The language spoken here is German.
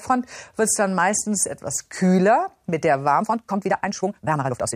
Kaltfront wird es dann meistens etwas kühler. Mit der Warmfront kommt wieder ein Schwung wärmerer Luft aus